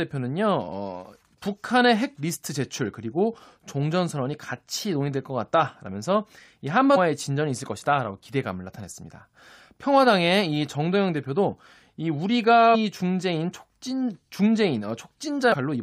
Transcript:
대표는요. 어, 북한의 핵 리스트 제출 그리고 종전 선언이 같이 논의될 것 같다라면서 이 한반도 평화에 진전이 있을 것이다라고 기대감을 나타냈습니다. 평화당의 이정동영 대표도 이 우리가 북미 중재인 촉진 중재인 어, 촉진자 역할로